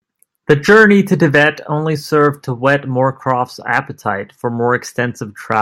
The journey to Tibet only served to whet Moorcroft's appetite for more extensive